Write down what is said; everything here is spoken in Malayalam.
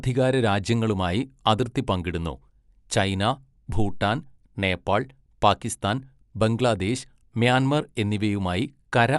രാജ്യങ്ങളുമായി അതിർത്തി പങ്കിടുന്നു, ചൈന, ഭൂട്ടാൻ, നേപ്പാൾ, പാകിസ്ഥാൻ, ബംഗ്ലാദേശ്, മ്യാൻമർ എന്നിവയുമായി കര